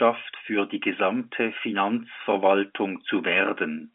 für die gesamte Finanzverwaltung zu werden.